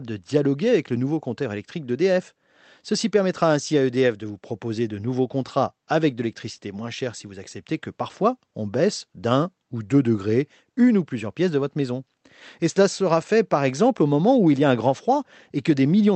de dialoguer avec le nouveau compteur électrique d'EDF. Ceci permettra ainsi à EDF de vous proposer de nouveaux contrats avec de l'électricité moins chère si vous acceptez que parfois on baisse d'un ou deux degrés une ou plusieurs pièces de votre maison. Et cela sera fait par exemple au moment où il y a un grand froid et que des millions